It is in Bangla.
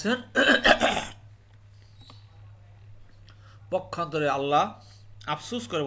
বলছেন পক্ষান্তরে আল্লাহ আফসুস করে